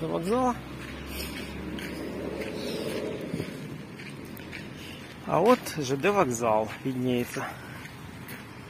до вокзала. А вот ЖД вокзал виднеется.